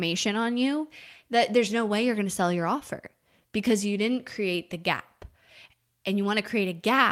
information on you that there's no way you're going to sell your offer because you didn't create the gap and you want to create a gap